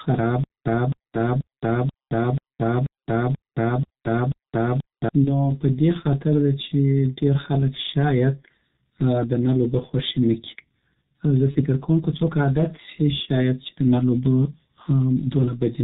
خراب په دی خاطرده چی ډیر خلګ شاید دنل اوبه خوښی نکی زه فکر کوم که څوک عادت سی شاید چی دنل اوبه هم دونه بدی